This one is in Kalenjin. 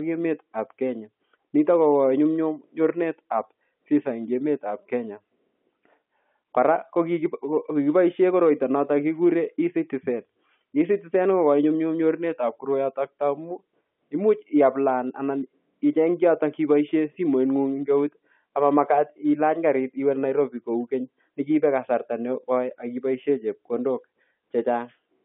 emetap Kenya. Nitok ko konyumnyum nyorunetab visa eng emetap Kenya. Kora, ko kikibo- ko kikiboisie koroito notok kikure E citizen. E citizen kokoinyumnyum nyorunetab koroitok taamu, imuch iaplana anan icheng kiotok kiboisie simoit ng'ung eng eut. Amamagat ilany karit iwe Nairobi kou keny, ne kiibe kasrata nekoi, akiboisie chepkondok chechang